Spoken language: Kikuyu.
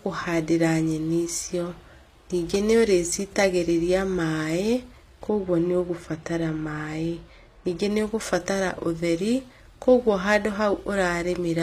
ũkũhandĩra nyeni icio. Ningĩ nĩũrũcitagĩrĩria maĩ, koguo nĩgũrabatara maĩ. Ningĩ nĩũgũbatara ũtheri, koguo handũ hau ũrarĩmĩra